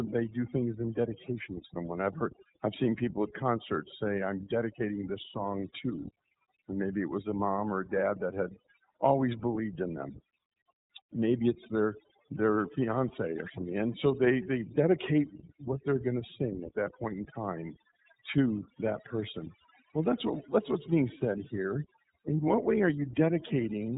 they do things in dedication of someone. I've heard, I've seen people at concerts say, "I'm dedicating this song to," and maybe it was a mom or a dad that had always believed in them. Maybe it's their their fiance or something, and so they they dedicate what they're going to sing at that point in time to that person. Well, that's what that's what's being said here. In what way are you dedicating